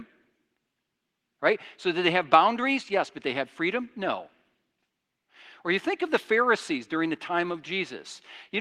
right? So did they have boundaries? Yes, but they had freedom? No. Or you think of the Pharisees during the time of Jesus. You